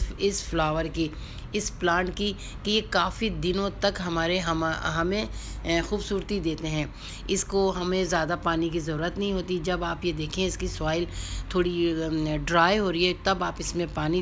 इस फ्लावर की इस प्लांट की कि ये काफ़ी दिनों तक हमारे हम हमें खूबसूरती देते हैं इसको हमें ज़्यादा पानी की ज़रूरत नहीं होती जब आप ये देखें इसकी सॉइल थोड़ी ड्राई हो रही है तब आप इसमें पानी